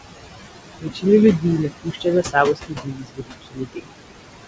Večina ljudi ne pušča za sabo sledi z velikimi deli.